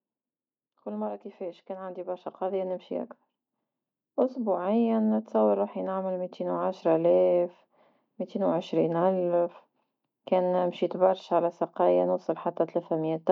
كل مرة كيفاش، كان عندي برشا قضية نمشي أكثر، أسبوعين نتصور روحي نعمل ميتين وعشر الاف. ميتين وعشرين الف، كان مشيت برشا على ساقيا نوصل حتى ثلاث مية